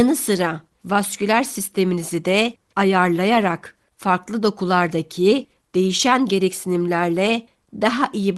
sıra vasküler sisteminizi de ayarlayarak farklı dokulardaki değişen gereksinimlerle daha iyi